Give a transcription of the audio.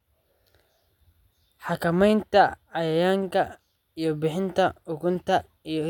Xakamaynta cayayaanka iyo bixinta ukunta iyo